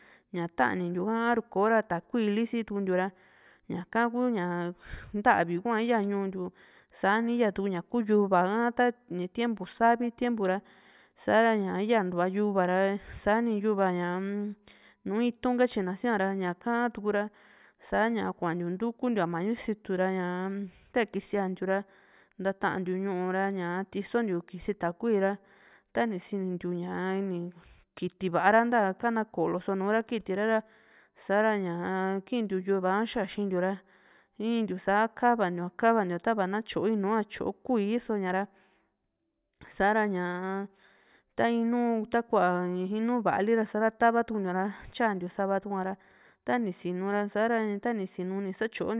ña´a tanintiu a ruko ra takui li siitukuntiu ra ñaka kuña ntavi hua yaa ñuu ntiu sani yaa tuku ña ku yuvaa tani tiempo savi tiempo ra sa´ra yantua yuva ra sani yuva ña nuu itu´n katyina siara ñaka tukura sa´ña kuantiu ntukuntiu ña mañu situra ñaa taa kisiantiu ra ntatantiu ñu´u ra tisontiu takui ra tani sinintiu ña kiti va´ra ntaa kana ko´lo so nura kitira ra sa´ra ñaa kintiu yuva ha xaxintiu ra intiu sa kava ntiua kava ntiua tava na tyo nua tyo kuíí so´ña ra sa´ra ña ta inuu takua in nu´u va´li ra sa tavatukuntiua ra tyantiu sava tukuara tani sinura sa´ra tani sinu ni satyontua